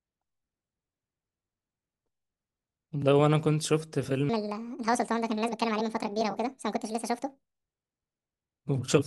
لو انا كنت شفت فيلم ال- الهوى سلطان ده كان الناس بتتكلم عليه من فترة كبيرة وكده بس أنا ما كنتش لسه شفته وشفت